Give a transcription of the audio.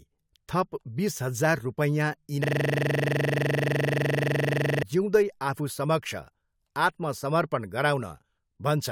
थप बिस हजार रुपैयाँ जिउँदै आफूसमक्ष आत्मसमर्पण गराउन भन्छन्।